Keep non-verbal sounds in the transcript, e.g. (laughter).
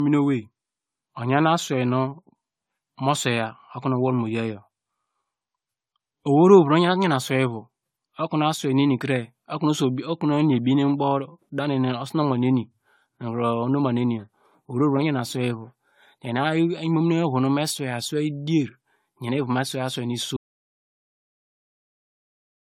ominnuwei, oyan aswei nu mu sweiya okonu owol mu yaw yor, eweivro eyan aswei ibu (hesitation) okonu aswei nene kreyo okonu eni ebinem mu baw daneni, usunomo neni nu kro onomanene, eweikre eyan aswei ivo, eyan imominewei evu, me swei aswei dier, eyan evo nu me swei aswei dier,